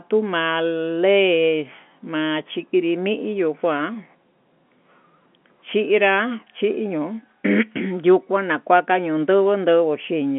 ma'a le'e chikirimillo kuan chinra chii ño'o ujun kuyu ñakaka ñayenyió komndoguo xhii